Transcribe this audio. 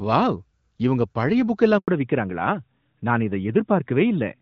Wow! இவங்க பழைய புக்கெல்லாம் கூட விக்கறாங்களா, நான் இத எதிர்பார்க்கவே இல்ல.